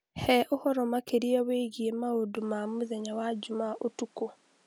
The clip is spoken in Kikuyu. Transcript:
He ũhoro makĩria wĩgiĩ maũndũ ma mũthenya wa Jumaa ũtukũ